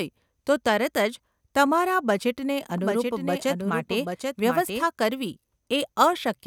તો તરત જ તમારા બજેટને અનુરૂપ બચત માટે વ્યવસ્થા કરવી એ અશક્ય